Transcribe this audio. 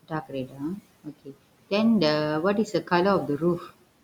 dark red ah okay then the what is the colour of the roof